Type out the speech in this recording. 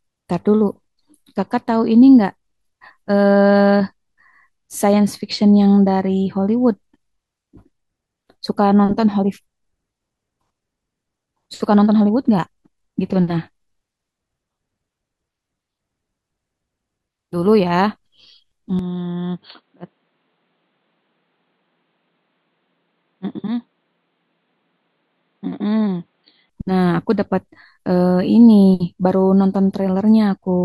tar dulu. Kakak tahu ini nggak? Eh, science fiction yang dari Hollywood. Suka nonton Hollywood, suka nonton Hollywood nggak? Gitu nah, dulu ya. Hmm, bet- mm-mm, mm-mm. Nah, aku dapat eh, ini baru nonton trailernya aku.